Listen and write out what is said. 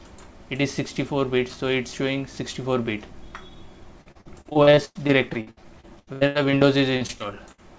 it is 64 bits so it's showing 64 bit os directory where the windows is installed